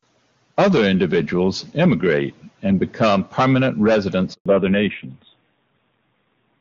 Other individuals emigrate and become permanent residents other nations.